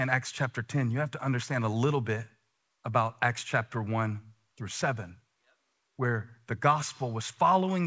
Acts chapter 10, you have to understand a little bit about Acts chapter 1 through 7, where the gospel was following